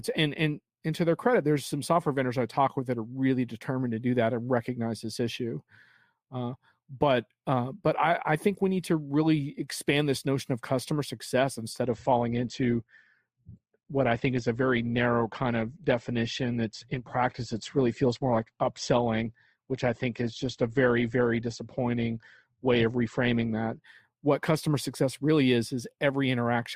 And and and to their credit, there's some software vendors I talk with that are really determined to do that and recognize this issue. Uh, but uh, but I, I think we need to really expand this notion of customer success instead of falling into what I think is a very narrow kind of definition. That's in practice, it's really feels more like upselling, which I think is just a very very disappointing way of reframing that what customer success really is is every interaction